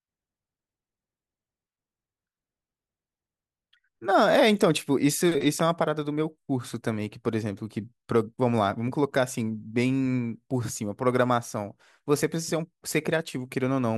Não, é, então, tipo, isso, isso é uma parada do meu curso também, que, por exemplo, que, pro- vamos lá, vamos colocar assim, bem por cima, programação. Você precisa ser, um- ser criativo, querendo ou não,